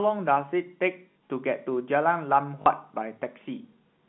long does it take to get to Jalan Lam Huat by taxi